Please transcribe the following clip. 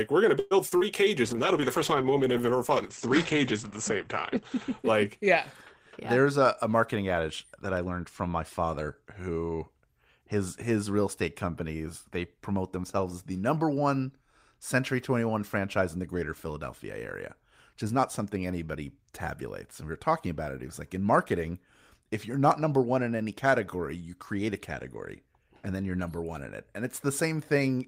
like we're going to build three cages and that'll be the first time women have ever fought in three cages at the same time. like yeah. yeah. There's a, a marketing adage that I learned from my father who his his real estate companies they promote themselves as the number one Century 21 franchise in the greater Philadelphia area, which is not something anybody tabulates. And we were talking about it. He was like, in marketing, if you're not number one in any category, you create a category and then you're number one in it. And it's the same thing